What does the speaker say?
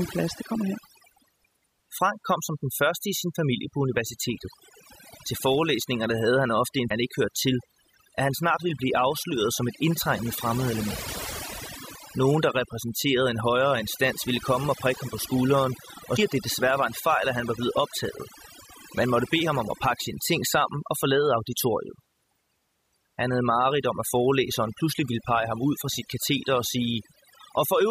plads. Det kommer her. Frank kom som den første i sin familie på universitetet. Til forelæsningerne havde han ofte en han ikke hørte til, at han snart ville blive afsløret som et indtrængende fremmed element. Nogen, der repræsenterede en højere instans, ville komme og prikke ham på skulderen og at det desværre var en fejl, at han var blevet optaget. Man måtte bede ham om at pakke sine ting sammen og forlade auditoriet. Han havde mareridt om, at forelæseren pludselig ville pege ham ud fra sit kateter og sige, og for